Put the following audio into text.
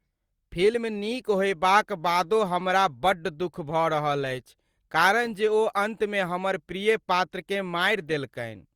Film नीक होएबाक बादो हमरा बड्ड दुख भऽ रहल अछि कारण जे ओ अन्तमे हमर प्रिय पात्र केँ मारि देलकनि ।